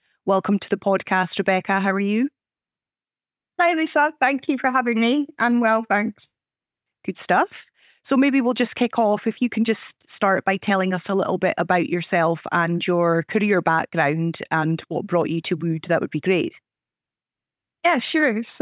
Welcome to the podcast, Rebecca. How are you? Hi, Lisa. Thank you for having me. I'm well, thanks. Good stuff. So maybe we'll just kick off. If you can just start by telling us a little bit about yourself and your career background and what brought you to Wood, that would be great. Yeah, sure.